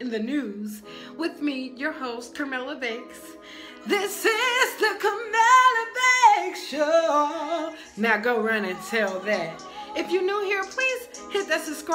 in the news with me, your host, Kermala Bates. This is the Kermala Bates Show. Now go run and tell that. If you're new here, please hit that subscribe